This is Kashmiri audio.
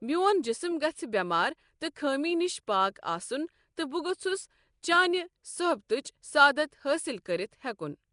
میون جسم گژھہِ بیمارِ تہٕ خٲمی نِش پاک آسن تہٕ بہٕ گوژھس چانہِ صحبتٕچ سعادت حٲصل کٔرتھ ہیکن۔